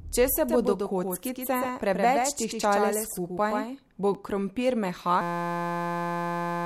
Če se bodo kockice preveč tiščale skupaj, bo krompir mehak, ne.